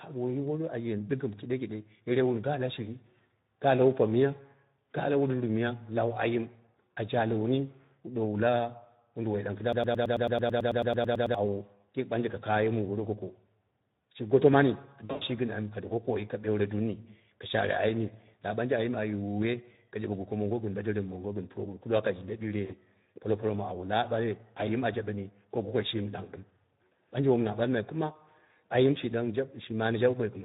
yarei wun gaa la shiri, ga la wupe miya ga la wure dur miya wun lau ayim, a jale wuni wu duwo wu la wunduwoi dang kɨduwa awo kii ɓanje ka kaye muu goro goko shi goto mani kiduwa shi gɨn ayim ka doko kooyi ka ɓeure durni ka sharare ayimmi la, ɓanje ayim a wuwe ka jabe goko mongo gɨn la derenw gɨn puroguru kɨduwa kai jinda diura polo polok ma awo la ɓanje ayim a jaɓeni ko gokoi shimi ɗang ɗɨm, ɓanje wm na ɓalmai ɓang kɨma ayim shi ɗang, shi mane jaɓe boi kɨma